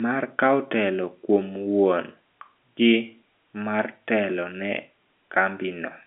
Mar kawo telo kuom wuon gi mar telo ne kambi no